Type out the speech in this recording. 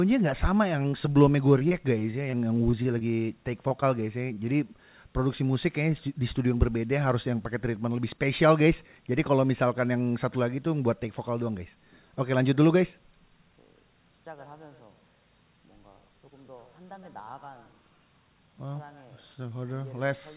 nggak sama yang sebelumnya gue react guys ya, yang yang Wuzi lagi take vokal guys ya. Jadi produksi musik kayaknya di studio yang berbeda harus yang pakai treatment lebih spesial guys. Jadi kalau misalkan yang satu lagi tuh buat take vokal doang guys. Oke lanjut dulu guys. Oh, iya, less